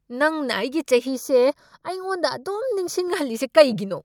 ꯅꯪꯅ ꯑꯩꯒꯤ ꯆꯍꯤꯁꯦ ꯑꯩꯉꯣꯟꯗ ꯑꯗꯨꯝ ꯅꯤꯡꯁꯤꯡꯍꯜꯂꯤꯁꯦ ꯀꯩꯒꯤꯅꯣ?